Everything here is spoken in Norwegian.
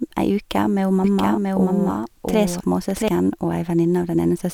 m Ei uke, med hun mamma og tre småsøsken og ei venninne av den ene